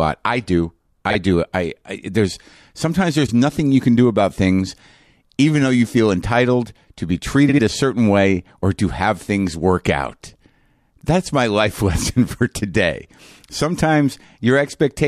lot. I do. I do. I, I there's sometimes there's nothing you can do about things, even though you feel entitled to be treated a certain way or to have things work out. That's my life lesson for today. Sometimes your expectations,